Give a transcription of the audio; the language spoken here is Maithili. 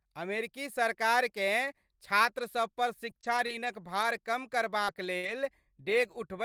अमेरिकी सरकारकेँ छात्रसभ पर शिक्षा ऋणक भार कम करबाकलेल डेग उठबैत